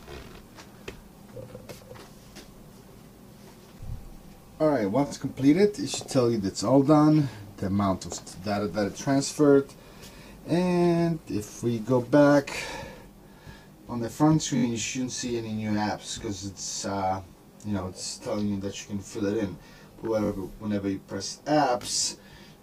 Alright, once completed, it should tell you that's all done, the amount of data that it transferred, and if we go back on the front screen you shouldn't see any new apps because it's uh, you know it's telling you that you can fill it in but whatever whenever you press apps